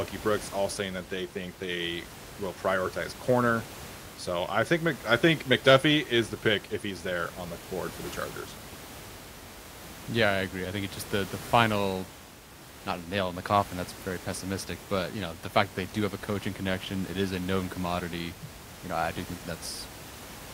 Bucky Brooks, all saying that they think they will prioritize corner. So I think Mc, I think McDuffie is the pick if he's there on the board for the Chargers. Yeah, I agree. I think it's just the the final, not a nail in the coffin. That's very pessimistic, but you know the fact that they do have a coaching connection, it is a known commodity. You know, I do think that's